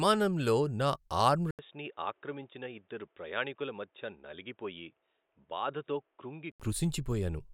విమానంలో నా ఆర్మ్ రెస్ట్ని ఆక్రమించిన ఇద్దరు ప్రయాణీకుల మధ్య నలిగిపోయి, బాధతో క్రుంగి కృశించిపోయాను.